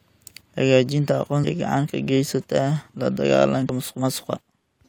Xaqiijinta aqoonsiga gacan ka geysataa la dagaalanka musuqmaasuqa.